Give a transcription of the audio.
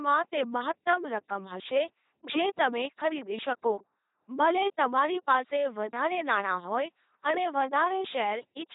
તે મહત્તમ રકમ હશે જે તમે ખરીદી શકો, ભલે તમારી પાસે વધારે નાણાં હોય અને વધારે શેર